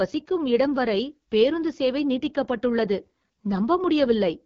வசிக்கும் இடம் வரை பேருந்து சேவை நீட்டிக்கப்பட்டுள்ளது. நம்ப முடியவில்லை!!